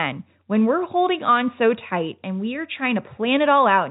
When we're holding on so tight and we are trying to plan it all out, and